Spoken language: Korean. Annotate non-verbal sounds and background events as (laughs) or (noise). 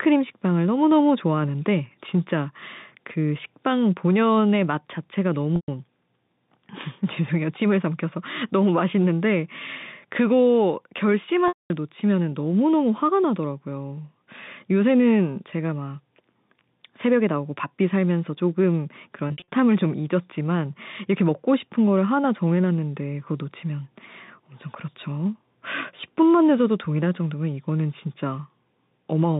식빵을 너무너무 좋아하는데 진짜 그 식빵 본연의 맛 자체가 너무 (laughs) 죄송해요. 침을 삼켜서 (laughs) 너무 맛있는데 그거 결심한 놓치면은 너무너무 화가 나더라고요. 요새는 제가 막 새벽에 나오고 바삐 살면서 조금 그런 식탐을 좀 잊었지만 이렇게 먹고 싶은 거를 하나 정해놨는데 그거 놓치면 엄청 그렇죠. 10분만 늦어도 동일할 정도면 이거는 진짜 어마어마하긴